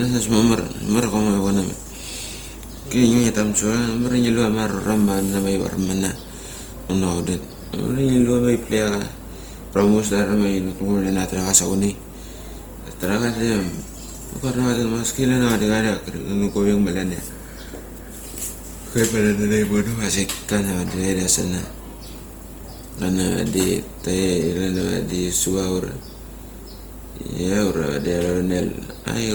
nas da bes mamar mar a chok ma chivi cha na me choki ia ngeia ngi a taman sa va cha mamar a nge ia ngi iu ia ma arura math varma na ngu na cha un det, mama a ngi lu cha ma thi plekacha. Ura muchus da urura ma thi tlu ngo tha thacha sa chuanai. Ta tha cha em kuar na cha len maski vadi clan ia mamar ia vadi chathia kadi cha guavek ma cha lan ia. Pe matha nave ia imono dasik kana vadi suva uva ia ura vadi tha thonel. Avi